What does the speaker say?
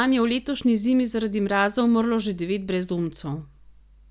Tam je v letošnji zimi zaradi mraza umrlo že devet brezdomcev.